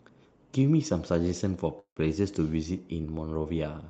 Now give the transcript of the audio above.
Give Me Some suggestions For Places to visit in Monrovia